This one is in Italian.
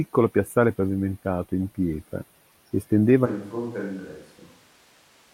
piccolo piazzale pavimentato in pietra si estendeva in fronte all'ingresso.